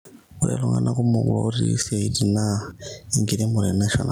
ore iltungana kumok looti siaitin naa enkiremore naisho